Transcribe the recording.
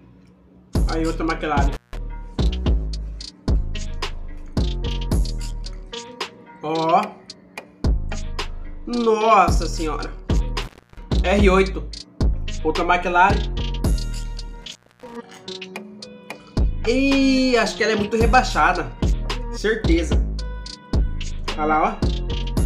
Aí outra McLaren. Ó. Nossa senhora. R8. Outra McLaren. E acho que ela é muito rebaixada. Certeza. Olha lá, ó.